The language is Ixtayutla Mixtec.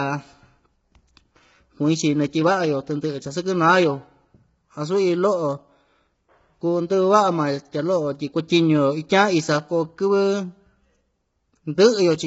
kuñi‑chi ñatyi'i va'a‑yo tɨndɨ'ɨ chasɨkɨnayo vasu iin lo'o kuu ndɨ'vɨ va'a maa tya lo'o tyi kutyiñu ityan isa koo kɨvɨ ndɨ'ɨ‑yo